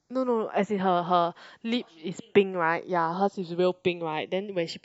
no no as in her her lip is pink right ya hers is real pink right then when she